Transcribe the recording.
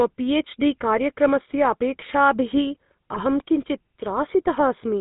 PhD. कार्यक्रमस्य अपेक्षाभिः अहं किञ्चित् त्रासितः अस्मि।